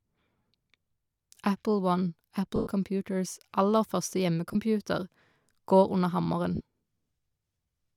Apple 1, Apple Computers' aller første hjemmecomputer, går under hammeren.